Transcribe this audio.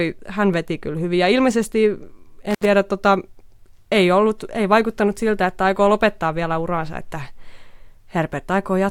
oli, hän veti kyllä hyvin. Ja ilmeisesti, en tiedä, tota, ei, ollut, ei vaikuttanut siltä, että aikoo lopettaa vielä uraansa, että Herbert aikoo